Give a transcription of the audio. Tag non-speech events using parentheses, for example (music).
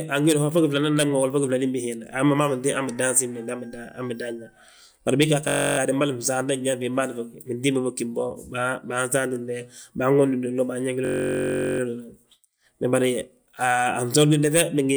anhúri yaa wo gí fladína nnam ɓaŋ fo wo gí fladí mbii hiinda. Hamba hamma bintéy, han bidan (noise) siimdinde han (hesitation) bidan yaa. Bari bii ggaade, fnsaanti njan fiim bâan gíni, bintimbi bo gím bo, basaantinde, banwundidi glo, banyaa gwili. Mee bari a fnsoogndide fe,